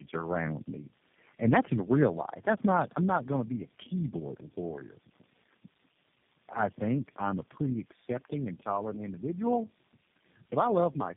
around me. And that's in real life. That's not, I'm not going to be a keyboard warrior. I think I'm a pretty accepting and tolerant individual, but I love my